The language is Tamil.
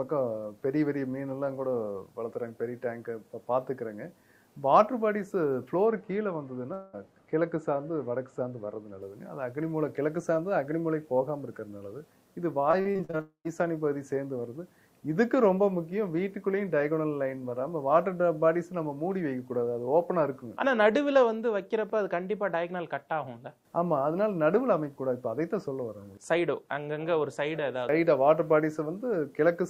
பக்கம் பெரிய பெரிய மீனெல்லாம் கூட வளர்த்துறாங்க பெரிய டேங்க்கை இப்போ பார்த்துக்கிறேங்க வாட்டர் பாடிஸ் ஃப்ளோர் கீழே வந்ததுன்னா கிழக்கு சார்ந்து வடக்கு சார்ந்து வர்றது நல்லதுங்க அது அக்னிமூலை கிழக்கு சார்ந்து அக்னிமூலைக்கு போகாமல் இருக்கிறது நல்லது இது வாயுவையும் சாராமல் ஈசானி பகுதி சேர்ந்து வருது இதுக்கு ரொம்ப முக்கியம் வீட்டுக்குள்ளேயும் டயகோனல் லைன் வராமல் வாட்டர் ட்ராப் பாடிஸ் நம்ம மூடி வைக்கக்கூடாது அது ஓப்பனாக இருக்கும் ஆனால் நடுவில் வந்து வைக்கிறப்ப அது கண்டிப்பாக டயகனல் கட் ஆகும்ல ஆமாம் அதனால நடுவில் அமைக்கக்கூடாது இப்போ அதைத்தான் சொல்ல வராங்க சைடோ அங்கங்கே ஒரு சைடு ஏதாவது சைடை வாட்டர் பாடிஸை வந்து கிழக்கு